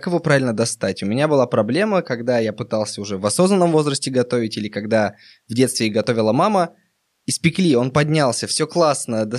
его правильно достать? У меня была проблема, когда я пытался уже в осознанном возрасте готовить, или когда в детстве готовила мама, испекли, он поднялся, все классно,